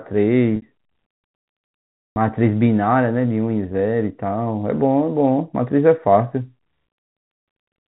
matriz, matriz binária, né? De um e zero e tal. É bom, é bom. Matriz é fácil.